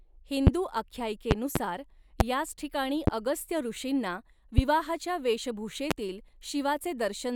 हिंदू आख्यायिकेनुसार, याच ठिकाणी अगस्त्य ऋषींना विवाहाच्या वेशभूषेतील शिवाचे दर्शन